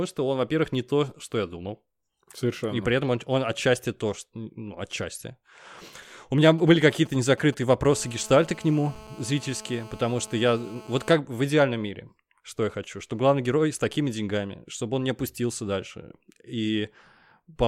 что он, во-первых, не то, что я думал. Совершенно. И при этом он, он отчасти то, что, ну, отчасти. У меня были какие-то незакрытые вопросы гештальты к нему, зрительские, потому что я... Вот как в идеальном мире, что я хочу, чтобы главный герой с такими деньгами, чтобы он не опустился дальше и